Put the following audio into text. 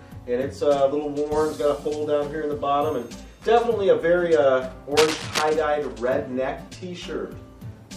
And it's a uh, little worn, it's got a hole down here in the bottom, and definitely a very uh, orange tie-dyed redneck t-shirt.